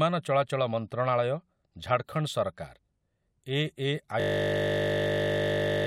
ବିମାନ ଚଳାଚଳ ମନ୍ତ୍ରଣାଳୟ, ଝାଡଖଣ୍ଡ ସରକାର, ଏ ଏ ଆଇ ଅଧିକାରୀମାନେ